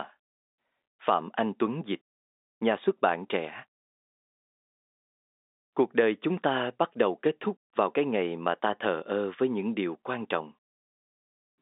Phạm Anh Tuấn Dịch Nhà xuất bản trẻ Cuộc đời chúng ta bắt đầu kết thúc vào cái ngày mà ta thờ ơ với những điều quan trọng.